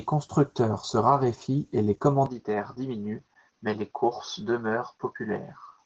constructeurs se raréfient et les commanditaires diminuent mais les courses demeurent populaires.